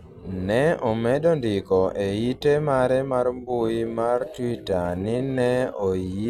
ne omedo ndiko e ite mare mar mbui mar twitter ni ne oyie